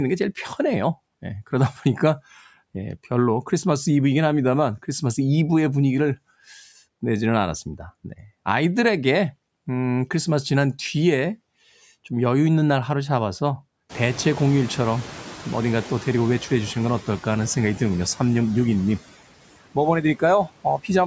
있는 게 제일 편해요. 예, 그러다 보니까 예, 별로 크리스마스 이브이긴 합니다만 크리스마스 이브의 분위기를 내지는 않았습니다. 네. 아이들에게 음, 크리스마스 지난 뒤에 좀 여유 있는 날 하루 잡아서 대체 공휴일처럼 어딘가 또 데리고 외출해 주시는 건 어떨까 하는 생각이 드는군요. 3662님. 뭐 보내드릴까요? 어, 피자 한